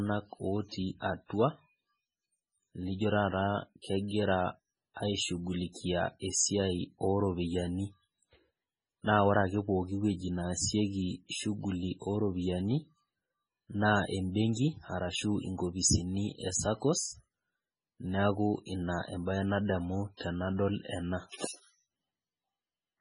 otii atua, lijo taata kegira ai shughulikia esiai oropiyiani. Na ore ake pooki woji nesieki shughuli oropiyiani, naa ebenki arashu inkopisini e SACCOs, neeku ina ebae nadamu tenadol ena.